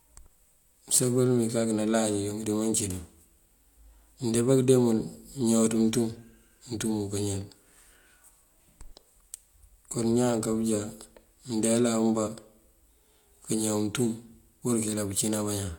Mënsobela mí kak ná láaj unk dí muncí dun, mëndee bá kandee mul amëñawaţ muntum, muntumu kañáal. Kon ñaan mënká pujá mëndeela awubá këñaw muntum këyëlan kancína bañaan.